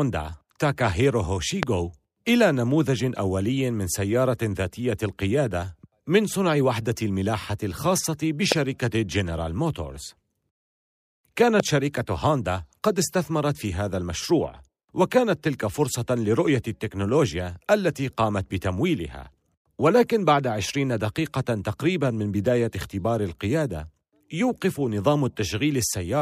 تاكاهيرو هوشيغو الى نموذج اولي من سياره ذاتيه القياده من صنع وحده الملاحه الخاصه بشركه جنرال موتورز كانت شركة هوندا قد استثمرت في هذا المشروع وكانت تلك فرصة لرؤية التكنولوجيا التي قامت بتمويلها ولكن بعد عشرين دقيقة تقريبا من بداية اختبار القيادة يوقف نظام التشغيل السيارة